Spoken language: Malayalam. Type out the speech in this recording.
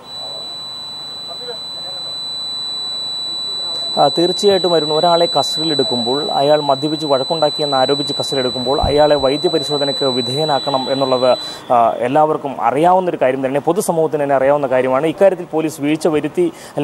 തീർച്ചയായിട്ടും വരുന്നു ഒരാളെ കസ്റ്റഡിയിൽ എടുക്കുമ്പോൾ അയാൾ മദ്യപിച്ച് വഴക്കുണ്ടാക്കിയെന്ന് ആരോപിച്ച് എടുക്കുമ്പോൾ അയാളെ വൈദ്യപരിശോധനയ്ക്ക് വിധേയനാക്കണം എന്നുള്ളത് എല്ലാവർക്കും ഒരു കാര്യം തന്നെ പൊതുസമൂഹത്തിന് തന്നെ അറിയാവുന്ന കാര്യമാണ് ഇക്കാര്യത്തിൽ പോലീസ് വീഴ്ച വരുത്തി